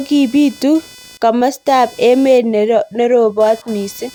kokibitu kimosta ab emet nerobot missing.